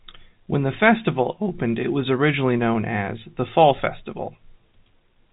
When the festival opened it was originally known as the "Fall Festival".